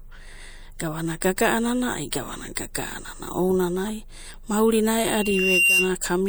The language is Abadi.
gavana gaganonoa a'anana gavana gaga'anana ounanai, maurina aeadi vegana a'a kamiava